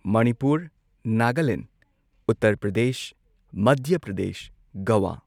Manipur Nagaland Uttar Pradesh Madhya Pradesh Goa